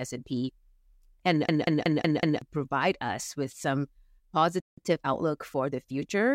S&P and provide us with some positive outlook for the future,